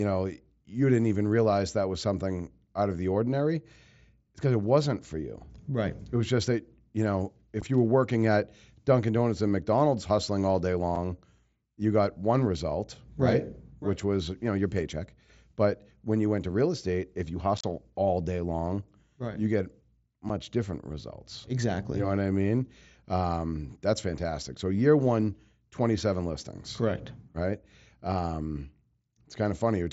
know, you didn't even realize that was something out of the ordinary, it's because it wasn't for you. Right. It was just that, you know, if you were working at Dunkin' Donuts and McDonald's hustling all day long, you got one result, right? right? Which was, you know, your paycheck. But when you went to real estate, if you hustle all day long, right. you get much different results. Exactly. You know what I mean? Um, that's fantastic. So year one, 27 listings. Correct. Right? Um, it's kind of funny. You're